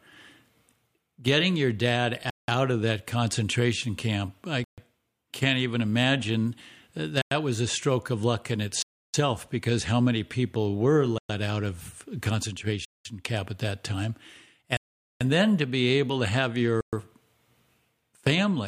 getting your dad out of that concentration camp, I can't even imagine. Uh, that was a stroke of luck in itself because how many people were let out of concentration camp at that time? And then to be able to have your family